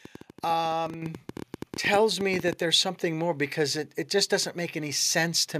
um, tells me that there's something more because it, it just doesn't make any sense to